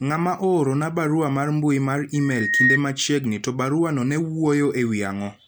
ng'ama oorona barua mar mbui mar email kinde machiegni to baruano ne wuoyo ewi ang'o